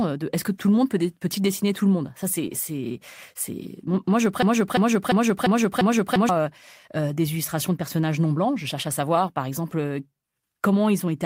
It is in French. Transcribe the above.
euh, de est-ce que tout le monde peut-il dessiner tout le monde Ça, c'est, c'est, c'est. Moi, je prête vois euh, des illustrations de personnages non blancs. Je cherche à savoir, par exemple, comment ils ont été